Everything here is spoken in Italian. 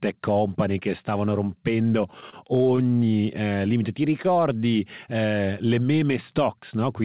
tech company che stavano rompendo ogni eh, limite? Ti ricordi eh, le meme stocks, no?